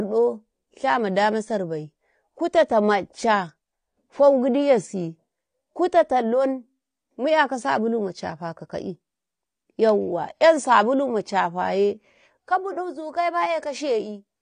mardo shama damasarbai kutota maccah fau giddi 'yasi. Kutota lon mi yaka sabulu macafa kaika'i, yauwa'yan sabulu macafaye kabuɗu zukaifa eka shiƙigul,